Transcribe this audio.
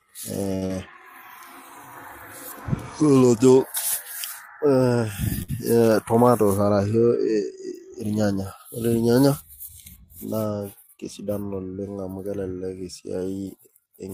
tokitin ojo tomatoes ashu irnyanya ore irnyanya na kesidan oleng amu kelelek esiai